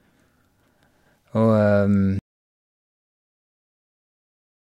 Og,